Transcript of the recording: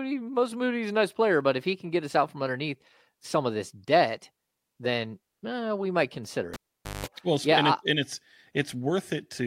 Moody, most Moody's a nice player, but if he can get us out from underneath some of this debt, then eh, we might consider well, yeah, and, it, uh and it's it's worth it